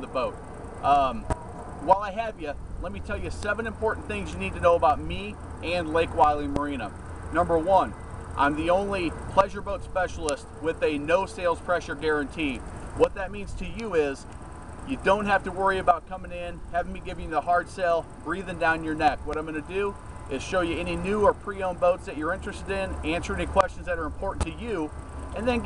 the boat. Um, while I have you, let me tell you seven important things you need to know about me and Lake Wylie Marina. Number one, I'm the only pleasure boat specialist with a no sales pressure guarantee. What that means to you is you don't have to worry about coming in, having me giving you the hard sell, breathing down your neck. What I'm gonna do is show you any new or pre-owned boats that you're interested in, answer any questions that are important to you, and then